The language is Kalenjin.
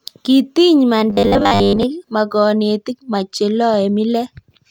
kitiny ma nderebainik, ma konetik, ma che loe mile.